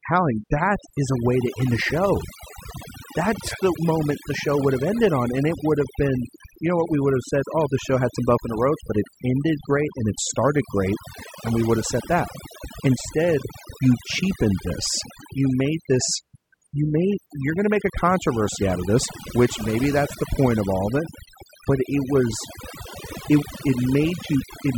Howling. That is a way to end a show. That's yeah. the moment the show would have ended on. And it would have been, you know what, we would have said, oh, the show had some buff in the roads, but it ended great and it started great. And we would have said that. Instead, you cheapened this. You made this, yeah. you made, you're going to make a controversy out of this, which maybe that's the point of all of it. But it was, it, it made you, it